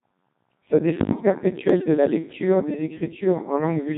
Sa défense perpétuelle de la lecture des Écritures en langue